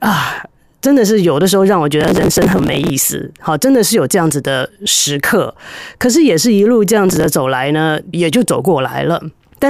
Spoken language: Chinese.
啊，真的是有的时候让我觉得人生很没意思。好，真的是有这样子的时刻，可是也是一路这样子的走来呢，也就走过来了。但